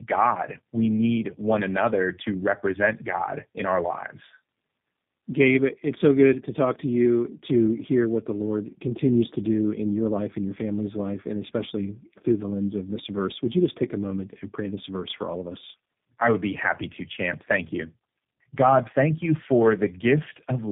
God, we need one another to represent God in our lives. Gabe, it's so good to talk to you, to hear what the Lord continues to do in your life, in your family's life, and especially through the lens of this verse. Would you just take a moment and pray this verse for all of us? I would be happy to, champ. Thank you. God, thank you for the gift of